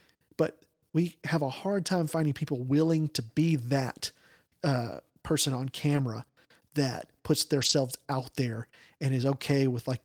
But we have a hard time finding people willing to be that uh, person on camera that puts themselves out there and is okay with like